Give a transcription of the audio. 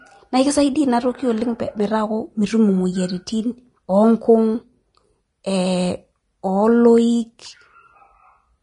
naa ekisaidia metaa mitum imoyiaritin. onkung' ooloik.